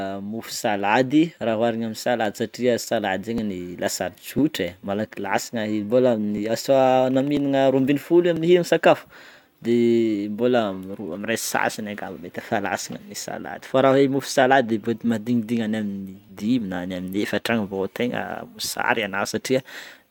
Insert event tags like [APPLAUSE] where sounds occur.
mofo salady raha oharina amin'ny salady satria salady zegny anie lasary tsotra e malaky lasagna i mbôla amin'ny [HESITATION] soit anao mihinagna roambinifolo amin'io misakafo de mbôla amin'ny roa amin'ray sasany akany mety efa lasagna ny salady fa raha hoe mofo salady mety madignidigny amin'ny dimy na amin'ny efatra agny vao tegna mosary anao satria